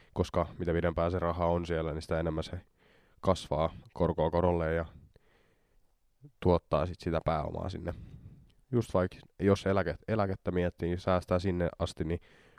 koska mitä pidempään se raha on siellä, niin sitä enemmän se kasvaa korkoa korolle ja tuottaa sit sitä pääomaa sinne. Just vaikka jos eläke, eläkettä miettii, niin säästää sinne asti, niin